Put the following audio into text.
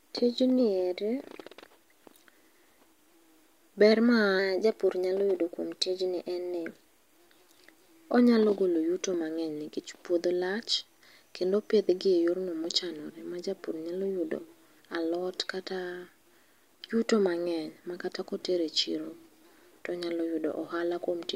Tijniendi ber ma japur nyalo yudo kuom tijni en ni, onyalo golo yuto mang'eny nikech puodho lach kendo opidh gi e yor no mochanore a hapur nyalo yudo alot kata yuto mang'eny makata kotero e chiro to onyalo yudo ohala kuom